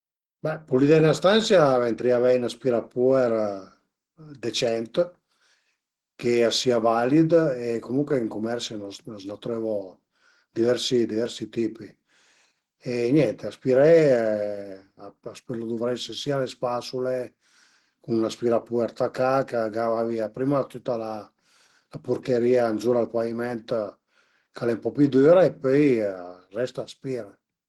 Ma pulidé 'na stansia ëntarìa avei ün aspirapuer decent che a sìa valid, comuncue ën cumersi a s'na tröva diversi diversi tipi e niente aspiré a s'pölu duvrese sia le spasule cun l'aspirapuer tacà ch'a gava vìa prima tüta purcherìa zura ël paviment ch'al e ën po pi dür e pöi ël rest a aspira